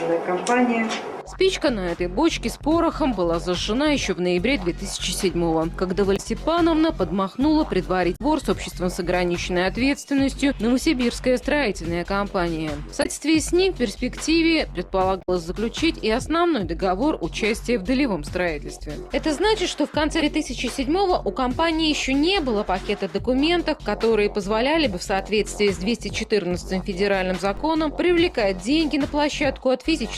компания» Спичка на этой бочке с порохом была зажжена еще в ноябре 2007 года, когда Степановна подмахнула предварительный договор с обществом с ограниченной ответственностью «Новосибирская строительная компания». В соответствии с ним в перспективе предполагалось заключить и основной договор участия в долевом строительстве. Это значит, что в конце 2007-го у компании еще не было пакета документов, которые позволяли бы в соответствии с 214 федеральным законом привлекать деньги на площадку от